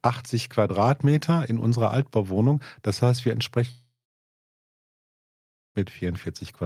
Quadratmeter in unserer Altbauwohnung. Das heißt, wir entsprechen mit 44